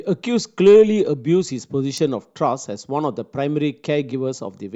accused clearly abused his position of trust as one of the primary caregivers of the